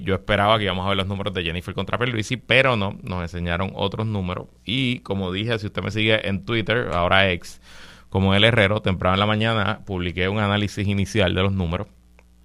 yo esperaba que íbamos a ver los números de Jennifer contra Pierluisi, pero no, nos enseñaron otros números. Y como dije, si usted me sigue en Twitter, ahora ex, como el Herrero, temprano en la mañana publiqué un análisis inicial de los números.